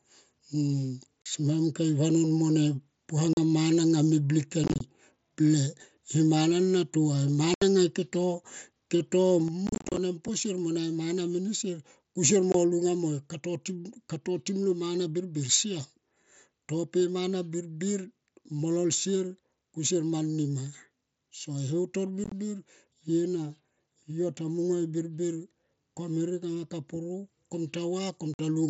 sama i mung kone i vanon mo puanga ma hana anga me blik ke ni ble mana na tova mana na ke to mu to po sier mo to na e mana mene sier. Kato timlo e mana birbir siam to po e mana birbir ye na yo ta mungoi birbir kom herek ang a ka puru kom ta va kom ta lunga